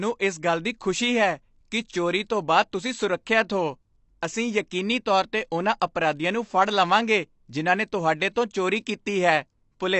ਇਸ ਗੱਲ ਦੀ ਖੁਸ਼ੀ ਹੈ ਕੀ ਚੋਰੀ ਤੋਂ ਬਾਅਦ ਤੁਸੀਂ ਸੁਰੱਖਿਅਤ ਹੋ ਅਸੀਂ ਯਕੀਨੀ ਤੌਰ 'ਤੇ ਉਨ੍ਹਾਂ ਅਪਰਾਧੀਆਂ ਨੂੰ ਫੜ ਲਵਾਂਗੇ ਜਿਨ੍ਹਾਂ ਨੇ ਤੁਹਾਡੇ ਤੋਂ ਚੋਰੀ ਕੀਤੀ ਹੈ